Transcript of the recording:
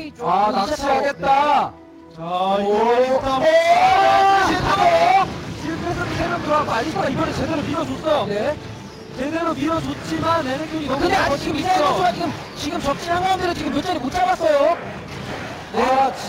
쪽. 아, 낚시하겠다. 자, 이거 일단. 로 뭐 실패로 세명 들어와. 말리가 아, 이번에 제대로 밀어줬어 네. 제대로 밀어줬지만 에너균이 너무 근데 아직 지금 이사수가 지금 지금 적진한 가운데로 지금 몇 자리 못 잡았어요. 아, 네. 아,